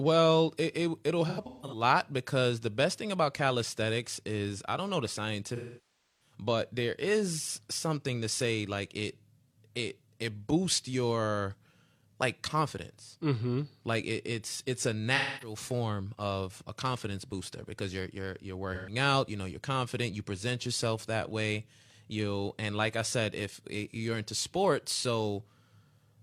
Well, it, it will help him a lot because the best thing about calisthenics is I don't know the scientific but there is something to say like it it it boosts your like confidence. Mm-hmm. Like it, it's it's a natural form of a confidence booster because you're you're you're working out, you know, you're confident, you present yourself that way, you and like I said, if you're into sports, so